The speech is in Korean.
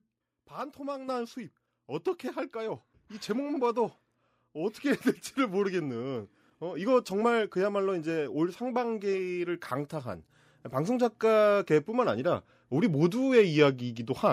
반토막난 수입 어떻게 할까요? 이 제목만 봐도 어떻게 해야 될지를 모르겠는. 어, 이거 정말 그야말로 이제 올 상반기를 강타한 방송 작가계뿐만 아니라 우리 모두의 이야기이기도